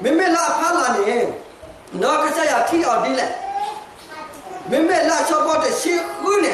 မေမေလာဖာလာနေနော်ကစားရထီအောင်ဒီလေမင်းမဲလာချောပေါ်တဲ့ရှေးခုနဲ